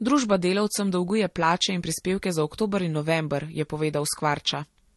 Družba delavcem dolguje plače in prispevke za oktober in november, je povedal Skvarča.